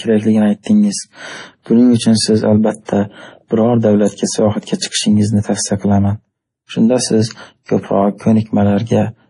kerakligini aytdingiz. Buning uchun siz albatta biror davlatga sayohatga chiqishingizni tavsiya qilaman. Shunda siz ko’proq ko’nikmalarga